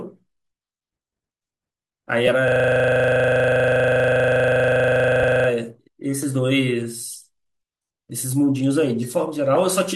Aí era esses dois, esses mundinhos aí. De forma geral, eu só tinha